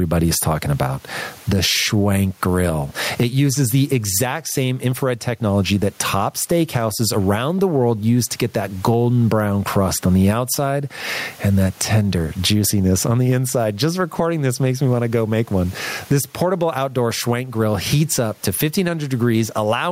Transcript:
everybody's talking about the Schwank Grill. It uses the exact same infrared technology that top steakhouses around the world use to get that golden brown crust on the outside and that tender juiciness on the inside. Just recording this makes me want to go make one. This portable outdoor Schwank grill heats up to 1500 degrees, allowing